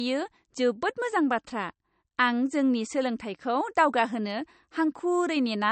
बेयो जोबोद मोजां बाथ्रा! आं जोंनि सोलोंथायखौ दावगाहोनो हांखुरै नेना